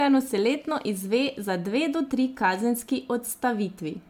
se letno izve za dve do tri kazenski odstavitvi.